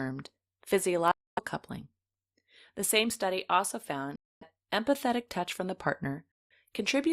termed physiological coupling. The same study also found that empathetic touch from the partner contributed